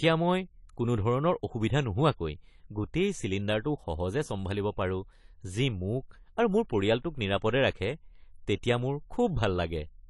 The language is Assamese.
মই কোনো ধৰণৰ অসুবিধা নোহোৱাকৈ গোটেই চিলিণ্ডাৰটো সহজে চম্ভালিব পাৰোঁ যি মোক আৰু মোৰ পৰিয়ালটোক নিৰাপদে ৰাখে তেতিয়া মোৰ খুব ভাল লাগে।